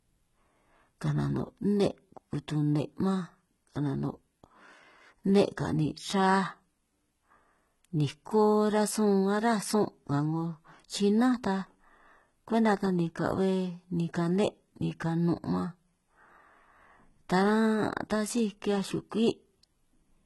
kanano' nne' kutune' man ka'anj nano' nne' kanin' raj, niko rasun aráj sun' nga 'ngo xinánj ta kwenta ta ni ka'be ni kane' ni kanun' man, taran' taj síj ki'hiaj xukwi'